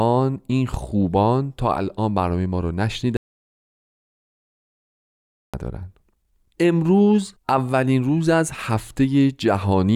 این خوبان تا الان برنامه ما رو نشنیدن ندارن امروز اولین روز از هفته جهانی